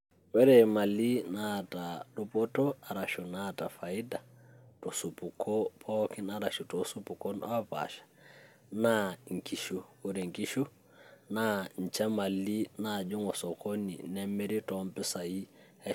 Ore imali naata dupoto arashu inaata faida tosupuko pookin arashu toosupukon oopaasaha naa inkishu, ore inkishu naa ninche imali naajing' osokoni nemiri toompisai